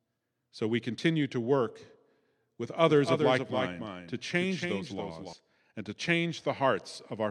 So we continue to work with others of like mind to change those laws and to change the hearts of our